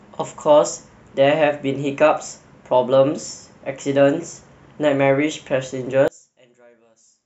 of course there have been hiccups problems accidents nightmarish passengers and drivers